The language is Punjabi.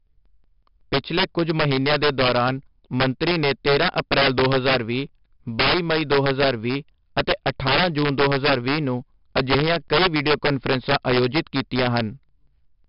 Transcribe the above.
ਪਿਛਲੇ ਕੁੱਝ ਮਹੀਨਿਆਂ ਦੇ ਦੌਰਾਨ, ਮੰਤਰੀ ਨੇ ਤੇਰਾਂ ਅਪ੍ਰੈਲ ਦੋ ਹਜ਼ਾਰ ਵੀਹ, ਬਾਈ ਮਈ ਦੋ ਹਜ਼ਾਰ ਵੀਹ ਅਤੇ ਅਠਾਰਾਂ ਜੂਨ ਦੋ ਹਜ਼ਾਰ ਵੀਹ ਨੂੰ ਅਜਿਹੀਆਂ ਕਈ ਵੀਡੀਓ ਕਾਨਫ਼ਰੰਸਾਂ ਅਯੋਜਿਤ ਕੀਤੀਆਂ ਹਨ।